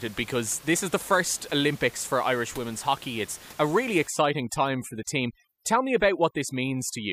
because this is the first Olympics for Irish women's hockey. It's a really exciting time for the team. Tell me about what this means to you.